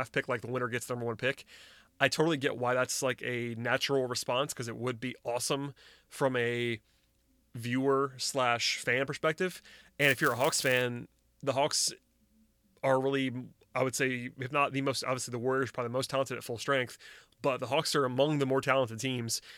pick, like the winner gets the number one pick. I totally get why that's like a natural response because it would be awesome from a viewer slash fan perspective. And if you're a Hawks fan, the Hawks are really, I would say, if not the most, obviously the Warriors probably the most talented at full strength, but the Hawks are among the more talented teams